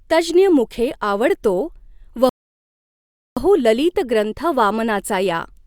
तज्ज्ञमुखें आवडतो वहु ललित ग्रंथ वामनाचा या